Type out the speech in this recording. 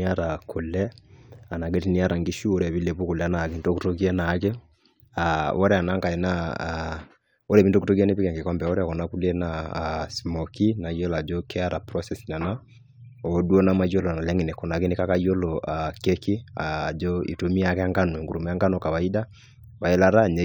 teniata kule ashu teniata nkishu ore pilepu kule naintokitokie naake aa ore enankae naa aa orepintokitokie nipik enkikompe, ore kuna kulie naa smokie na kayiolo ajo keeta process kuna ooduo namayiolo enikunakine kake kayiolo keki ajobitumia ake nkano, enkurma engano ake ekawaida weilata